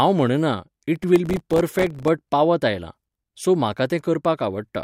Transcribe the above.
हांव म्हणना, it will be perfect but पावत आयलां, सो म्हाका तें करपाक आवडटा.